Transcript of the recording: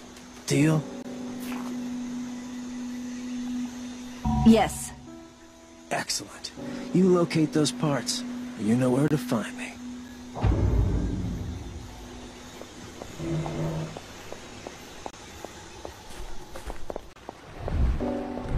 Deal? Yes. Excellent. You locate those parts. You know where to find me.